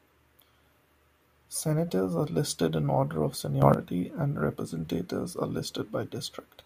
Senators are listed in order of seniority, and Representatives are listed by district.